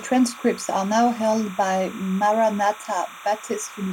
transcripts are now held by Maranatha Baptist